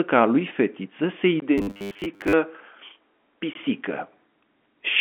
că a lui fetiță se identifică pisică și